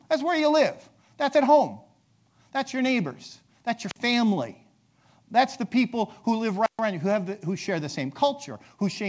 that's where you live. That's at home. That's your neighbors. That's your family. That's the people who live right around you, who, have the, who share the same culture, who sh-